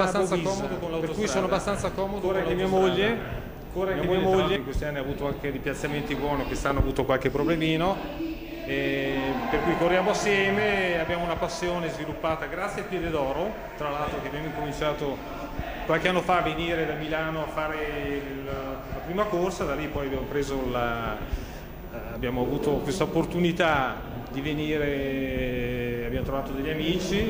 Bovisa, per cui sono abbastanza comodo con l'autostrada. ancora anche mia moglie, mia moglie tra l'altro in questi anni ha avuto anche dei piazzamenti buoni, quest'anno ha avuto qualche problemino, e per cui corriamo assieme, abbiamo una passione sviluppata grazie al Piede d'Oro, tra l'altro che abbiamo incominciato qualche anno fa a venire da Milano a fare il, la prima corsa, da lì poi abbiamo, la, eh, abbiamo avuto questa opportunità di venire, abbiamo trovato degli amici